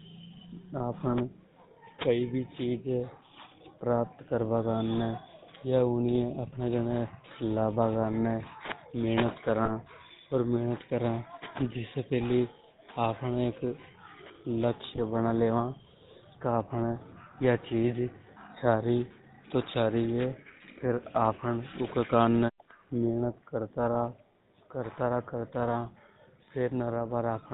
आपन कई भी चीज ये प्राप्त करबा कारने या आपने गने लांबा कारणे। मेनत करा जिसे फैली आपन लक्ष्य बना लेवा के आपने या चीज छा रि तो छारी है। आपन ऊके करने मेनत करता रा करता रा। फेर आपने नरा बार